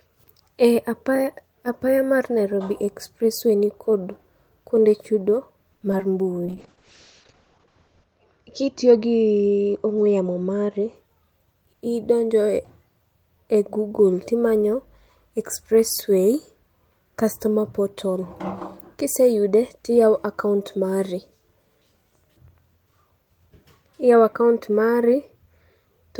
E apaya, apaya ma Nairobi Expressway ni kod kuonde chudo mar mbui. Kitiyo gi ong'we yamo mari, idonjo e Google timanyo Expressway Customer Portal. Kiseyude tiyawo akaont mari, iyawo akaont mari to